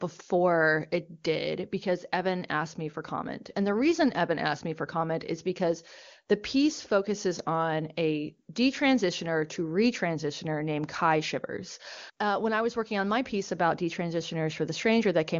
before it did because Evan asked me for comment. And the reason Evan asked me for comment is because the piece focuses on a detransitioner to retransitioner named Kai Shivers. Uh, when I was working on my piece about detransitioners for The Stranger that came